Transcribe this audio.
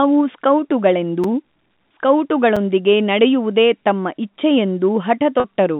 ತಾವೂ ಸ್ಕೌಟುಗಳೆಂದೂ ಸ್ಕೌಟುಗಳೊಂದಿಗೆ ನಡೆಯುವುದೇ ತಮ್ಮ ಇಚ್ಛೆಯೆಂದೂ ಹಠತೊಟ್ಟರು.